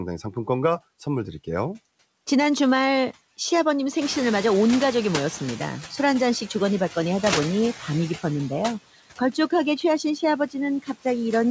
상당의 상품권과 선물 드릴게요. 지난 주말 시아버님 생신을 맞아 온 가족이 모였습니다. 술 한 잔씩 주거니 받거니 하다 보니 밤이 깊었는데요. 걸쭉하게 취하신 시아버지는 갑자기 이런